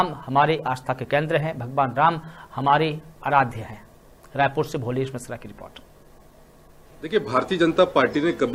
हमारे आस्था के केंद्र हैं भगवान राम हमारे आराध्य हैं रायपुर से भोलेश मिश्रा की रिपोर्ट देखिए भारतीय जनता पार्टी ने कभी